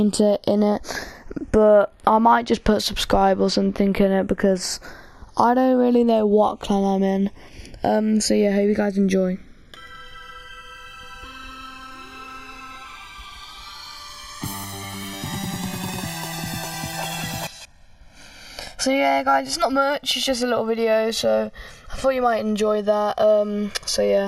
Painter in it, but I might just put subscribe or something in it because I don't really know what clan I'm in. Um, so yeah, hope you guys enjoy. so yeah guys it's not much it's just a little video so I thought you might enjoy that um, so yeah